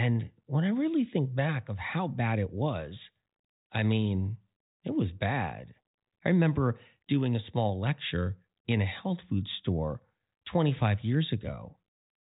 And when I really think back of how bad it was, I mean, it was bad. I remember doing a small lecture in a health food store 25 years ago